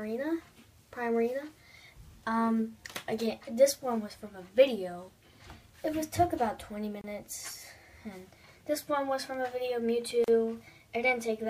Primarina. Primarina. Um, again, this one was from a video. It was took about 20 minutes, and this one was from a video Mewtwo. It didn't take